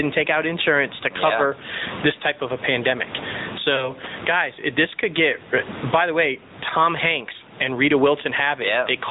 didn't take out insurance to cover yeah. this type of a pandemic. So, guys, this could get, by the way, Tom Hanks and Rita Wilson have it. Yeah. They